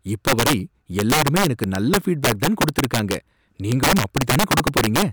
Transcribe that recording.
இப்ப வரை எல்லாருமே எனக்கு நல்ல ஃபீட்பேக் தான் கொடுத்திருக்காங்க, நீங்களும் அப்படி தானே கொடுக்கப்போறீங்க